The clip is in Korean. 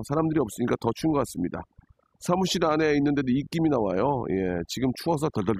사람들이 없으니까 더 추운 것 같습니다. 사무실 안에 있는데도 입김이 나와요. 예, 지금 추워서 덜덜덜